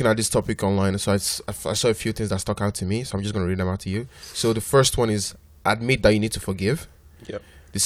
at this topic online, so I, I saw a few things that stuck out to me. So I'm just gonna read them out to you. So the first one is admit that you need to forgive. Yep. The